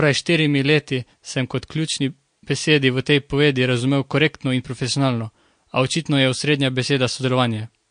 skoraj štirimi leti sem kot ključni besedi v tej povedi razumel korektno in profesionalno, a očitno je osrednja beseda sodelovanje.